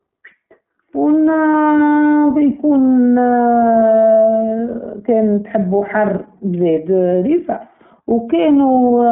ونااااا ويكون ااااا كان تحبه حر بزيادة هريسة وكانوا